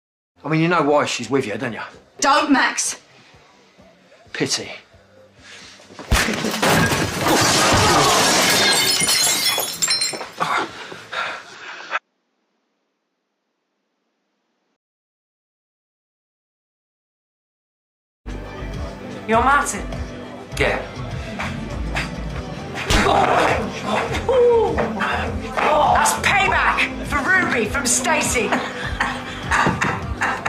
I mean, you know why she's with you, don't you? Don't, Max. Pity. You're Martin? Yeah. That's payback for Ruby from Stacey.